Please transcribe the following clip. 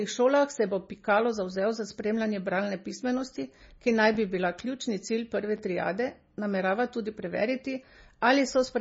šolah se bo Pikalo zavzel za spremljanje bralne pismenosti, ki naj bi bila ključni cilj prve triade, namerava tudi preveriti, ali so